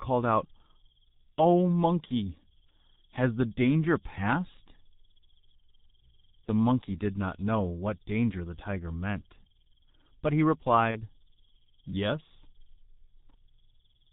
called out, Oh, monkey, has the danger passed? The monkey did not know what danger the tiger meant, but he replied, Yes.